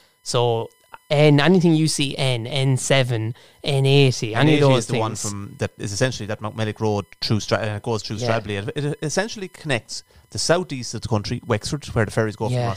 So N anything you see N N seven N eighty any of those is the things. one from that is essentially that Mount Road through Stra- and uh, it goes through yeah. Stradbally. It, it, essentially connects the southeast of the country, Wexford, where the ferries go yeah. from